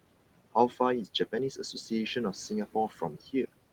how far is Japanese Association of Singapore from here